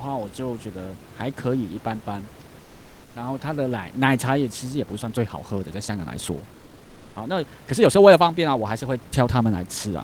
话，我就觉得还可以，一般般。然后它的奶奶茶也其实也不算最好喝的，在香港来说。好，那可是有时候为了方便啊，我还是会挑他们来吃啊。